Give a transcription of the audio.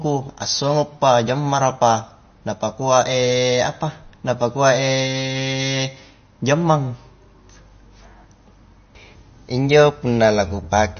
assongopa, jammarapa, napakua apa, napakua jammang, injo punna la kupake